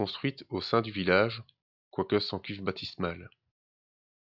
construite au sein du village, quoique sans cuve baptismale.